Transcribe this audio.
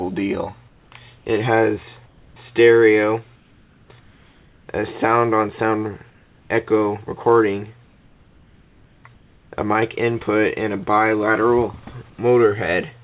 deal. It has stereo, a sound on sound echo recording, a mic input, and a bilateral motor head.